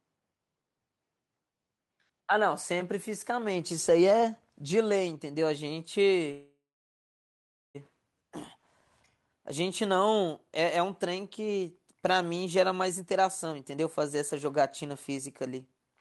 Ah, não, sempre fisicamente. Isso aí é de lei, entendeu? A gente A gente não. É, é um trem que, pra mim, gera mais interação, entendeu? Fazer essa jogatina física ali.